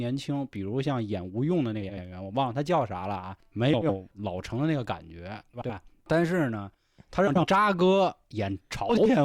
年轻，比如像演吴用的那个演员，我忘了他叫啥了啊，没有老成的那个感觉，对吧？但是呢，他让渣哥演朝天